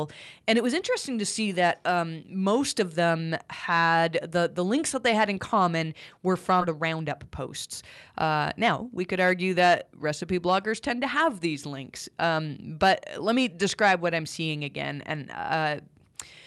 And it was interesting to see that um, most of them had the, the links that they had in common were from sort of roundup posts. Uh, now, we could argue that recipe bloggers tend to have these links, um, but let me describe what I'm seeing again. And uh,